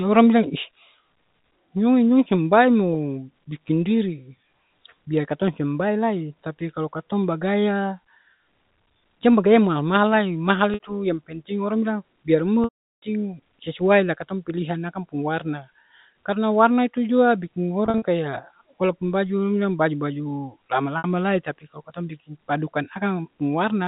supaya orang bilang iss nyong e nyong seng bae mo biking diri. Biar katong seng bae lai, tapi kalo katong bagaya, jang bagaya mahal-mahal lai. Mahal itu yang penting orang bilang, biar murah penting sesuai lah katong pilihan akang pung warna. Karna warna itu jua biking orang kaya, walaupun baju dong bilang baju-baju lama-lama lai tapi kalo biking padukan akang pung warna,